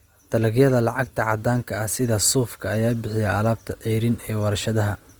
Dalagyada lacagta caddaanka ah sida suufka ayaa bixiya alaabta ceeriin ee warshadaha.